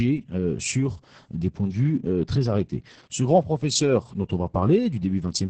euh, sur des points de vue euh, très arrêtés. Ce grand professeur dont on va parler du début XXe